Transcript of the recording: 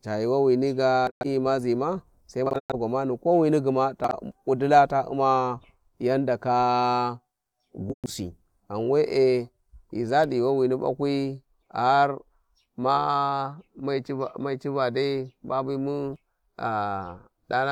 ca yuuwawini ga din ghi ma zima sai ma haha gwamana kowini gma tau kudula ta u`ma yan ndaka gusi ghan we`e ghi za di yuuwawina bakwi har ma mai civa - mai civa dai ma bimu-ah-danana`a